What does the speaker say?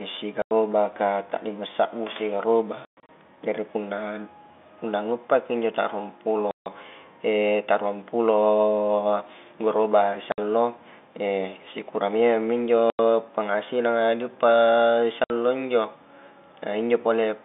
sigarobak kah ta lima sabbu si garobak jari punna nguppakki injo ta ruang mpulo ta ruang pulo garoba siallo sikura memangmi injo penghasilanga diuppa siallo injo injo pole